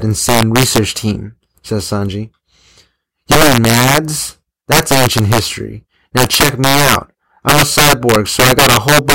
insane research team, says Sanji. You mean Mads? That's ancient history. Now check me out. I'm a cyborg, so I got a whole bunch